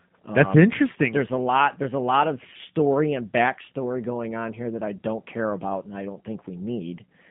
That's um, interesting. There's a lot. There's a lot of story and backstory going on here that I don't care about and I don't think we need.